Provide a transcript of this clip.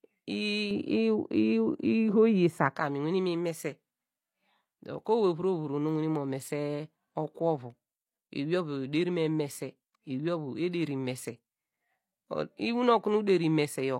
iho iyisa ka mi wane mi mese dor ku owey vuro vuro nu owane mo mese oku ovu, ewey ovu ederi me mese, ewey ovu ederi mese, dor okunu uderi mese yor